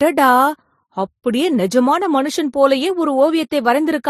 அடடா அப்படியே நிஜமான மனுஷன் போலயே ஒரு ஓவியத்தை வரைந்து